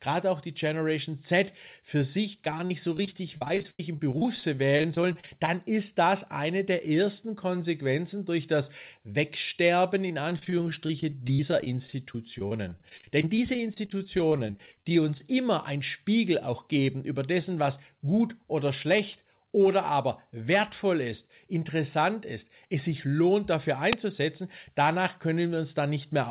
gerade auch die Generation Z für sich gar nicht so richtig weiß, welchen Beruf sie wählen sollen, dann ist das eine der ersten Konsequenzen durch das Wegsterben in Anführungsstriche dieser Institutionen. Denn diese Institutionen, die uns immer ein Spiegel auch geben über dessen, was gut oder schlecht oder aber wertvoll ist, interessant ist, es sich lohnt dafür einzusetzen, danach können wir uns dann nicht mehr